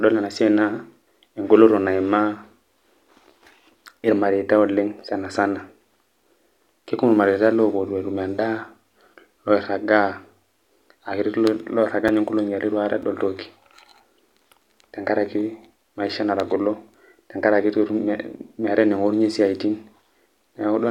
ena siai naa engoloto naimaa irmareita oleng' sana sana kekumok irmareita loopuo itu etum endaa loirragaa ninye nkolong'i are itu edol toki tenkaraki maisha natagolo tenkaraki meeta ening'orunyie isiaitin neeku idol